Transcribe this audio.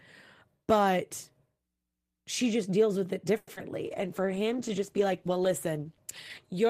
But she just deals with it differently. And for him to just be like, well, listen, you're